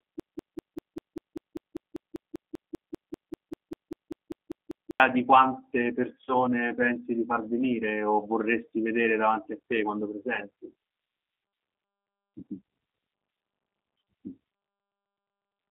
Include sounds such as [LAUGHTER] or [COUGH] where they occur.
di quante persone pensi di far venire o vorresti vedere davanti a te quando presenti? [LAUGHS]